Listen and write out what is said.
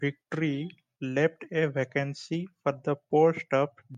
victory left a vacancy for the post of